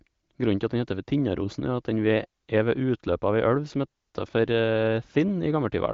Grunnen til at den heter for Tinnarosen er jo at den ved er ved utløpet av ei elv som het for Tinn i gammeltidverda.